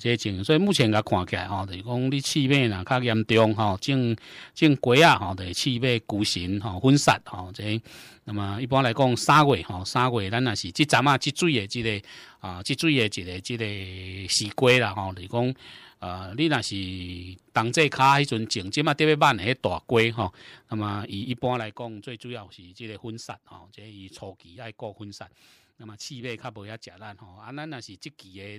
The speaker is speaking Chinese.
即种所以目前个看起来吼，就是讲你气味呢较严重吼，正正鬼啊吼，就是气味孤神吼分散吼，即那么一般来讲三月吼三月咱那是即阵啊即水的即个啊即水的即个即个死龟啦吼，就是讲。呃，你那是当这卡迄阵整即嘛，特别慢迄大龟吼。那么以一般来讲，最主要是即个婚纱吼，即伊初期爱过婚纱。那么刺备较无遐食烂吼，啊，咱那是即期的